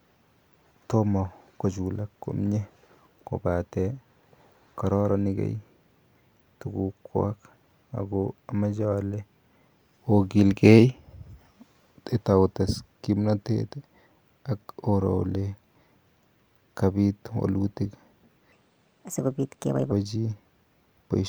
toma kochulak komye kopate kararan igai tuguukwok ako amache ale ogilgei, taotes kimnatet ak oro ole kapiit walutik asi kopit kepaipachi